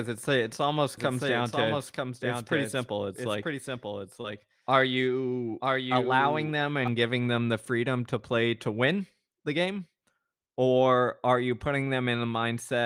it's it's almost comes down to it's it's pretty simple it's like are you allowing them and giving them the freedom to play to win the game? Or are you putting them in a mindset